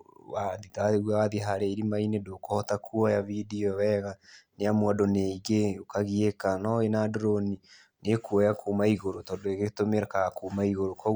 ta rĩu wathiĩ harĩa irima-inĩ ndũkũhota kũoya vidiũ ĩyo wega nĩamu andũ nĩ aingĩ ũkagiyĩka. No wĩna drone nĩĩkũoya kuma igũrũ tondũ ĩgĩtũmĩkaga kuma igũrũ, kogwo